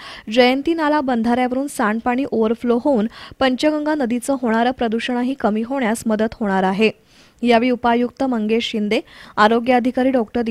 जयंती नाला बंधाऱ्यावरून सांडपाणी ओव्हरफ्लो होऊन पंचगंगा नदीचं होणारं प्रदूषणही कमी होण्यास मदत होणार आहे यावेळी उपायुक्त मंगेश शिंदे आरोग्य अधिकारी डॉक्टर